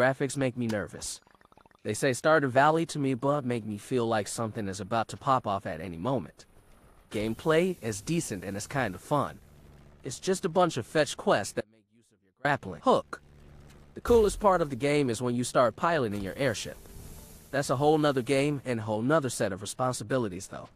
graphics make me nervous. They say Stardew Valley to me but make me feel like something is about to pop off at any moment. Gameplay is decent and it's kind of fun. It's just a bunch of fetch quests that grappling hook. The coolest part of the game is when you start piloting your airship. That's a whole nother game and a whole nother set of responsibilities, though.